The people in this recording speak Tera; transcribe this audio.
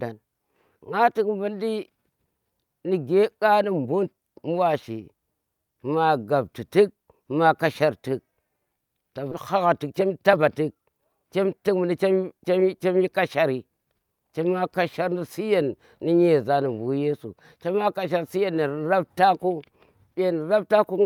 mundan, nga tik mundi nige ƙandi mut bu wa shi nga gabti tik ma kashaar tik, hogha tik chaam taba tik, chem munɗi, chem, chem, cham, yi kashari chema ma kashar nu siyen ni nyeza ni ɓuri yesu, chama kashar siyan ni ɓuri yesu, chema kashar siyan ni rapta ku, mbeni raptaku